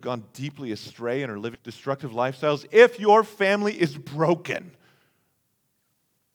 gone deeply astray and are living destructive lifestyles, if your family is broken,